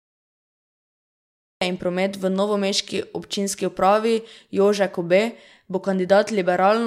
in promet v novomeški občinski upravi Jože Kobe bo kandidat Liberalno